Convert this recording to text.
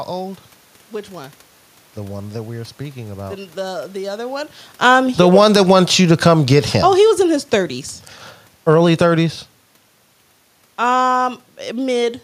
old? Which one? The one that we are speaking about. The the, the other one. Um, the was, one that wants you to come get him. Oh, he was in his 30s. Early 30s. Um, mid.